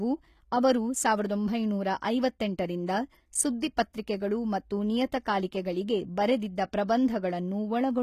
ಅವರು ಸಾವಿರದ ಒಂಬೈನೂರ ಐವತ್ತೆಂಟರಿಂದ ಸುದ್ದಿಪತ್ರಿಕೆಗಳು ಮತ್ತು ನಿಯತಕಾಲಿಕೆಗಳಿಗೆ ಬರೆದಿದ್ದ ಪ್ರಬಂಧಗಳನ್ನು